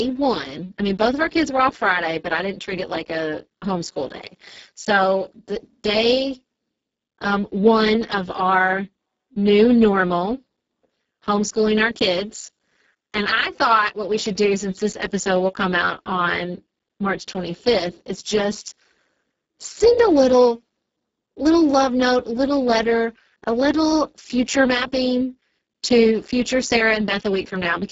1. I mean, both of our kids were off Friday, but I didn't treat it like a homeschool day. So the day um, one of our new normal homeschooling our kids. And I thought what we should do since this episode will come out on March 25th is just send a little little love note, a little letter, a little future mapping to future Sarah and Beth a week from now because